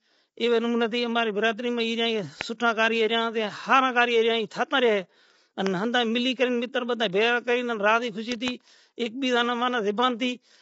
ایوا مونا تھی اماری برادری ما سوٹھا گاریہئے جھاں تھی ھر گاریہئے جائین تھاتا رھے ھے ان ھندہ ملی کرین متّر بدھا بھیگا کرین راجی خوشی تھی اک بیجا نا من زبان تھی